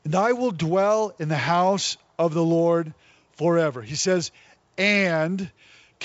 And I will dwell in the house of the Lord forever. He says, and